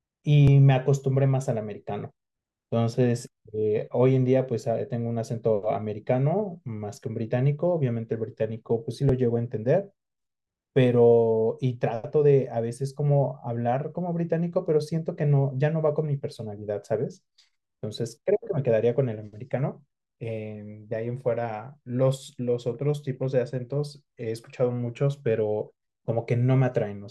y me acostumbré más al americano. Entonces, eh, hoy en día, pues ah, tengo un acento americano más que un británico. Obviamente, el británico, pues sí lo llego a entender, pero y trato de a veces como hablar como británico, pero siento que no, ya no va con mi personalidad, ¿sabes? Entonces creo que me quedaría con el americano. Eh, de ahí en fuera, los, los otros tipos de acentos he escuchado muchos, pero como que no me atraen, o